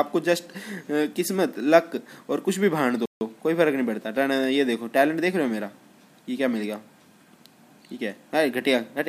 आपको जस्ट किस्मत लक और कुछ भी भाड़ दो कोई फ़र्क नहीं पड़ता ये देखो टैलेंट देख रहे हो मेरा ये क्या मिल गया ठीक है अरे घटिया अरे